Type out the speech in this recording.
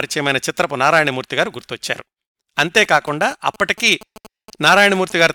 పరిచయమైన చిత్రపు నారాయణమూర్తి గారు గుర్తొచ్చారు అంతేకాకుండా అప్పటికీ నారాయణమూర్తి గారి